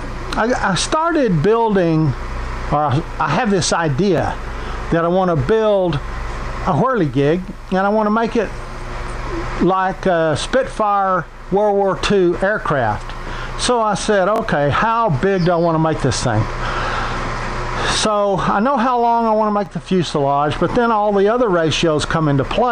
I, I started building, or I have this idea that I want to build a whirligig and I want to make it like a Spitfire World War II aircraft. So I said, okay, how big do I want to make this thing? So I know how long I want to make the fuselage, but then all the other ratios come into play.